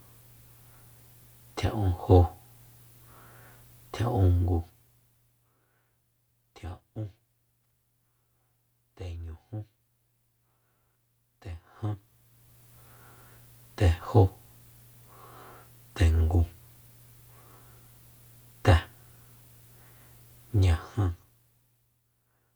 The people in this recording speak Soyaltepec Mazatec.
tjia'unjó tjia'ungu tjia'ún teñujú tejan yejó tengu te ñaja